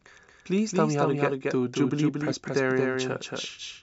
please tell me how to get to Jubilee Presbyterian Church